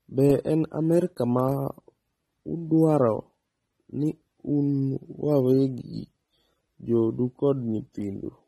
Be en Amerka ma udwaro ni un wawegi, joodu kod nyithindu?